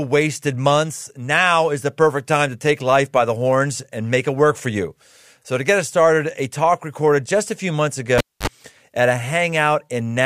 wasted months. Now is the perfect time to take life by the horns and make it work for you. So, to get us started, a talk recorded just a few months ago at a hangout in